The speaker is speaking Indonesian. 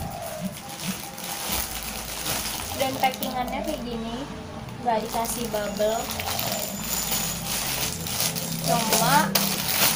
dan packingannya kayak gini nggak dikasih bubble cuma